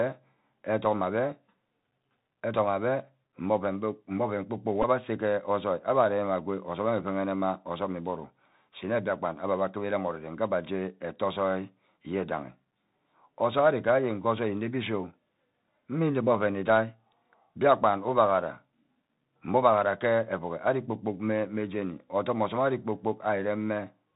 eduma agbe ethok abbe mme oven kpor-kpork nwe abbe ase ke ojoí. abbe remi-mma ago. osume ayor evenema osume íburu. shine bíakpan abbe akuˈmeba írem orí-re nga aba aje etho ojoi eye denghi. ojoi gaje nge ojoi inep ashi-oh mme inep oven ídíahe biakpan ugbahara mme ubahara ke euuroh ari kpor-kpork mme jeni. odum osume